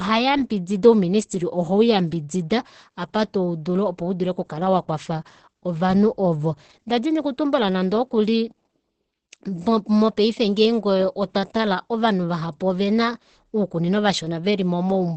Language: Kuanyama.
ohayambidida ouministy ohauyambidida apa taudulu opo udule oku kala wakwafa ovanhu ovo ndadini okutumbula nande ookuli mopaife ngeenge otwa tala ovanhu vahapu ovena uukunino vashona veli momaumbo